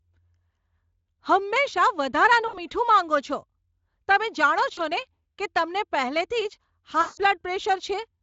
હંમેશા વધારાનું મીઠું માંગો છો! તમે જાણો છો ને કે તમને પહેલેથી જ હાઈ બ્લડ પ્રેશર છે,